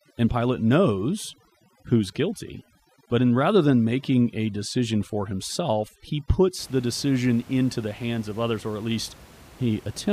and Pilate knows who's guilty. But in rather than making a decision for himself, he puts the decision into the hands of others, or at least he